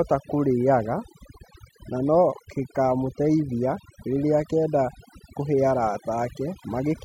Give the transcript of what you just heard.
kũrĩaga nano gĩkamũteithia rĩrĩa akenda kũhe arata ake